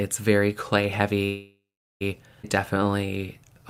it's very clay heavy it definitely